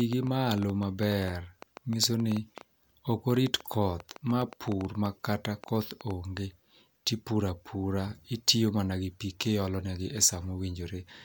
gimalo maber nyiso ni ok orit koth ma pur makata koth onge tipura pura. Itiyo mana gi pii kiolo ne gi e saa mowinjore